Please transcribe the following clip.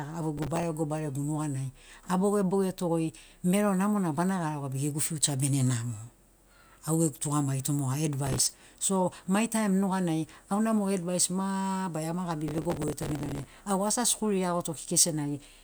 gegu barego barego nuganai a bogebogeto goi mero namona bana garagoa be gegu future bene namo, au gegu tugamagi tu moga, advise. So mai taim nuganai auna mo advais mabarari amagabi vegogorito nuganai au asi a sikuli iagoto kekei senagi